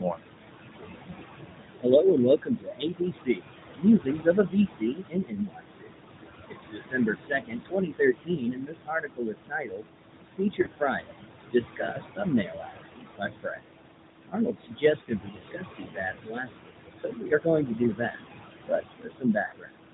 more. Hello and welcome to AVC, Musings of a VC in NYC. It's December 2nd, 2013, and this article is titled Feature Friday Disqus Thumbnail Ads by Fred. Arnold suggested we discuss these ads last week, so we are going to do that. But first, some background.